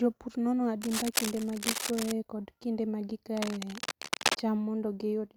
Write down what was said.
Jopur nono adimba kinde ma gichwoyoe kod kinde ma gikayoe cham mondo giyud